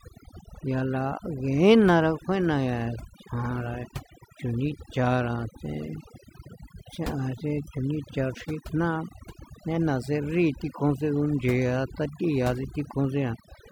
yala ngee narakjue chjaanra chujni chara tsen tsen chujni chaxrijna nei na se nchri thi consegun nchea ta thi thia sinthin kon sen